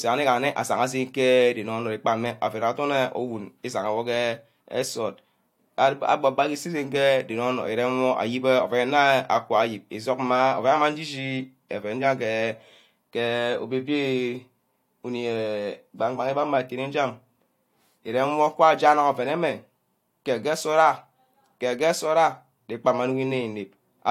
igaha nne yene sai ha zen ke ren onor, inkri gba nne ouen adorn ero-owund, isaha wor ke esort, abob gba iseh zen ke ren onkr iren wor ayibeh ouen nnoa gee quaa ayib, isong ma ouen nnca gee qua ayib, isong ma ohen njishi, ouen ja ke ke obio-bia ke gbang bang abbeh atene njsm, irem wor kwa aje amang ouen enwe ked ke nsortha, ke geh nsort ayo nepagga anumeh inep,